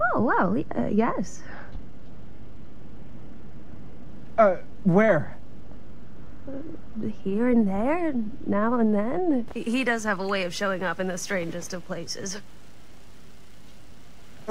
Oh, wow. Uh, yes. Uh, where? here and there, now and then. He does have a way of showing up in the strangest of places.